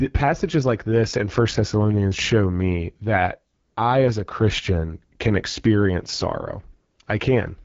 the passages like this and First Thessalonians show me that I, as a Christian, can experience sorrow. I can.